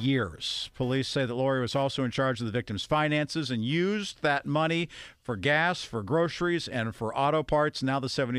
years. Police say that Lori was also in charge of the victim's finances and used that money for gas, for groceries, and for auto parts. Now, the